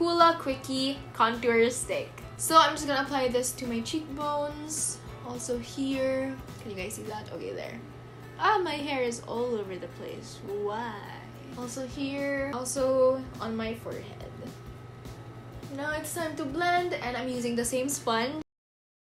Hoola Quickie Contour Stick. So I'm just gonna apply this to my cheekbones. Also here. Can you guys see that? Okay, there. Ah, my hair is all over the place. Why? Also here. Also on my forehead. Now it's time to blend and I'm using the same sponge. naman